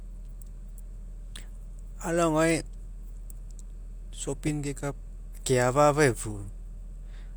alao gae shopping keka keafa'afa efua